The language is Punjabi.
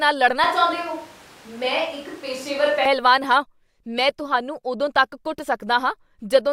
ਨਾਲ ਲੜਨਾ ਚਾਹੁੰਦੇ ਹੋ? ਮੈਂ ਇੱਕ ਪੇਸ਼ੇਵਰ ਪਹਿਲਵਾਨ ਹਾਂ! ਮੈਂ ਤੁਹਾਨੂੰ ਉਦੋਂ ਤੱਕ ਕੁੱਟ ਸਕਦਾ ਹਾਂ ਜਦੋਂ